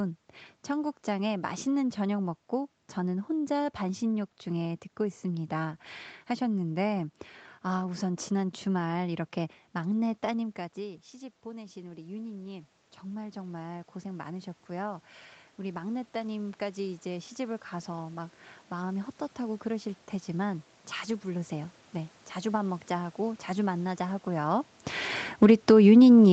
청국장에 맛있는 저녁 먹고 저는 혼자 반신욕 중에 듣고 있습니다. 하셨는데, 아, 우선 지난 주말 이렇게 막내 따님까지 시집 보내신 우리 윤희님. 정말 정말 고생 많으셨고요. 우리 막내 따님까지 이제 시집을 가서 막 마음이 헛헛하고 그러실 테지만 자주 부르세요. 네. 자주 밥 먹자 하고 자주 만나자 하고요. 우리 또 윤희님